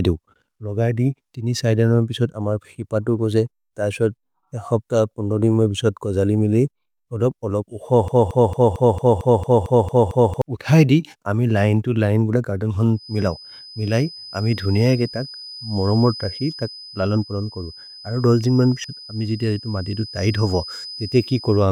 दु। लकै दि, दिनि सैद नम बिशोत्, अमर् खिपतु कोजे। तैशोत्, हप्त पन्दनिम बिशोत् कोजलि मिलि, होदप् अलक् उख उथैदि, अमि लिने तो लिने गोद गर्देन् हन् मिल होइ। मिलै, अमि दुनिऐके तक् मोरो मतखि तक् ललन् पुलन् कोरु। अरोह् दोल्जिन् मनु बिशोत्, अमि जिति ऐतु मतितु तैद् होव। तिते किकोरो